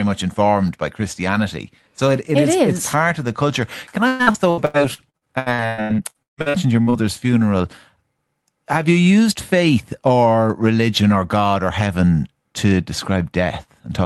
much informed by Christianity. So it, it, it is, is, it's part of the culture. Can I ask though about um, you mentioned your mother's funeral? Have you used faith or religion or God or heaven to describe death and talk